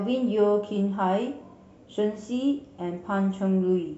Alvin Yeo Khirn Hai Shen Xi and Pan Cheng Lui